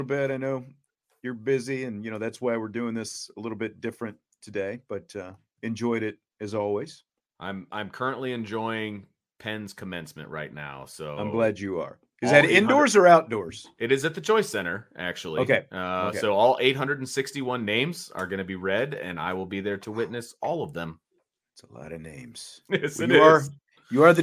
bit. I know you're busy, and you know that's why we're doing this a little bit different today. But uh, enjoyed it as always. I'm I'm currently enjoying Penn's commencement right now, so I'm glad you are. Is that indoors or outdoors? It is at the Choice Center, actually. Okay. Uh, okay. So all 861 names are going to be read, and I will be there to witness all of them. It's a lot of names. Yes, well, you is. Are, you are the